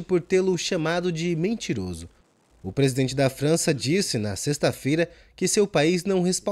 por tê-lo chamado de mentiroso. O presidente da França disse na sexta-feira que seu país não